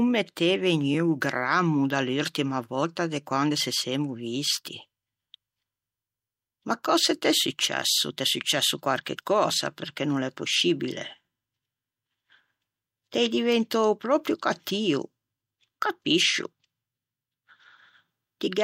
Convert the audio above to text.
t'ê vegnuo grammo da l'urtima vòtta de quande se semmo visti. Ma cöse t'é successo? T'é successo quarchecösa perché no l'é poscibile. T'ê diventou proprio cattio no capiscio. Ti gh'æ